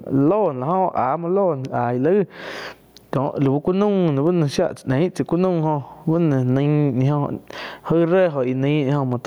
noh láh oh áh muo loh aih laig kó lau ku naum, shia tsá neig tsá ku naum jó bá nuo nain jóh aig ré oh gie nain ni jó